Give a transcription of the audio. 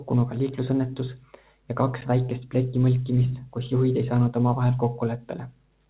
hukkunuga liiklusõnnetus ja kaks väikest plekimõlkimist, kus juhid ei saanud omavahel kokkuleppele.